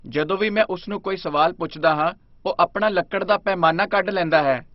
ਜਦੋਂ ਵੀ ਮੈਂ ਉਸ ਨੂੰ ਕੋਈ ਸਵਾਲ ਪੁੱਛਦਾ ਹਾਂ, ਉਹ ਆਪਣਾ ਲੱਕੜ ਦਾ ਪੈਮਾਨਾ ਕੱਢ ਲੈਂਦਾ ਹੈ।